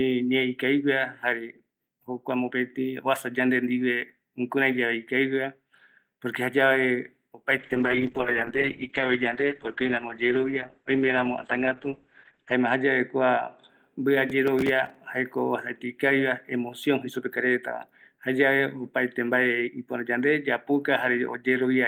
jokua amovecepe oiko yande erei ouma mbae yae jaema ko yepe mbaetitei oiko kua emocion yande ndie täta yayerovia rai, yapukarai jare